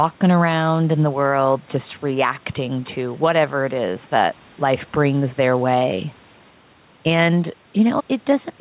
walking around in the world just reacting to whatever it is that life brings their way. And, you know, it doesn't